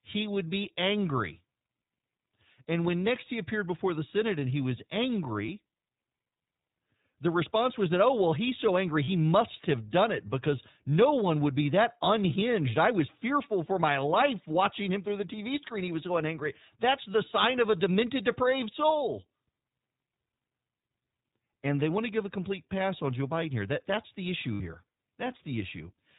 he would be angry." And when next he appeared before the Senate and he was angry, the response was that, oh, well, he's so angry, he must have done it because no one would be that unhinged. I was fearful for my life watching him through the TV screen. He was so angry. That's the sign of a demented, depraved soul. And they want to give a complete pass on Joe Biden here. That, that's the issue here. That's the issue.